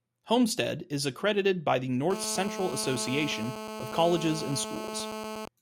Homestead is accredited by the North Central Association of Colleges and Schools.